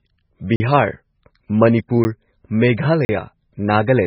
Bihar Manipur Meghalaya Nagaland